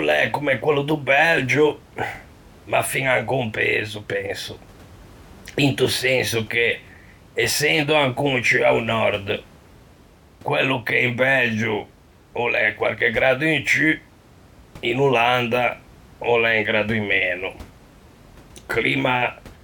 l'é comme quello do Belgio, ma fiña ancon pezo, penso, into senso che ësendo ancon ciù à Nòrd, quello che in Belgio o l'é quarche graddo in ciù, in Olanda o l'é un graddo in meno. Climma